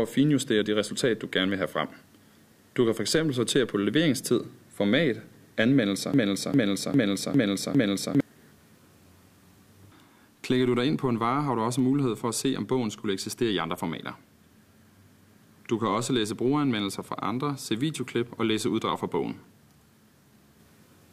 at finjustere de resultat, du gerne vil have frem. Du kan fx sortere på leveringstid, format, anmeldelser, Klikker du dig ind på en vare, har du også mulighed for at se, om bogen skulle eksistere i andre formater. Du kan også læse brugeranmeldelser fra andre, se videoklip og læse uddrag fra bogen.